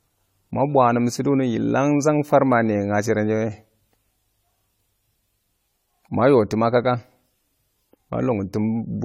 ma bwanɪn shasshɪm wɪnɪ nɛ wɔ yɪlangshang wɪ farmɛ a nɛɪyɛ ngasharɛn shɛ wɛ. Ma yɔ tɪm a kaka, ma lɔngɪm tɪm, wɪ